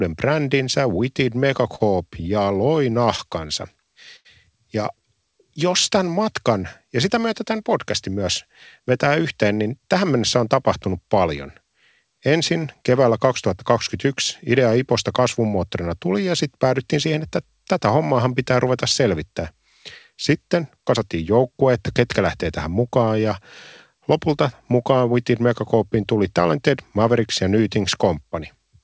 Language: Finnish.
brändinsä Witted Megacorp ja loi nahkansa. Ja jos tämän matkan ja sitä myötä tämän podcastin myös vetää yhteen, niin tähän mennessä on tapahtunut paljon. Ensin keväällä 2021 idea Iposta kasvumoottorina tuli ja sitten päädyttiin siihen, että tätä hommaahan pitää ruveta selvittää – sitten kasattiin joukkue, että ketkä lähtee tähän mukaan ja lopulta mukaan Witted Megacoopiin tuli Talented, Mavericks ja Newtings Company.